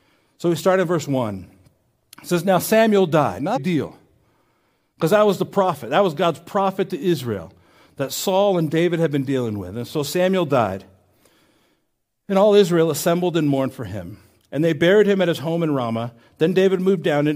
So we start at verse 1. It says, Now Samuel died. Now deal because that was the prophet. That was God's prophet to Israel that Saul and David had been dealing with. And so Samuel died. And all Israel assembled and mourned for him. And they buried him at his home in Ramah. Then David moved down into